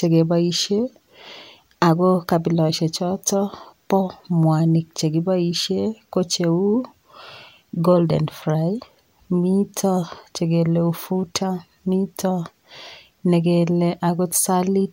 chekeboishee ako kabiloshek choto bo mwanik che kiboishe ko cheu golden fry mito chekele ufuta mito nekele akot salit